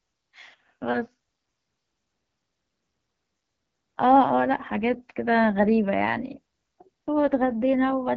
بس اه اه لا حاجات كده غريبة يعني واتغدينا